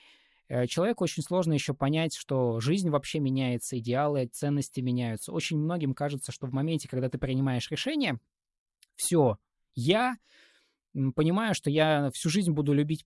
Э, человеку очень сложно еще понять, что жизнь вообще меняется, идеалы, ценности меняются. Очень многим кажется, что в моменте, когда ты принимаешь решение, все, я понимаю, что я всю жизнь буду любить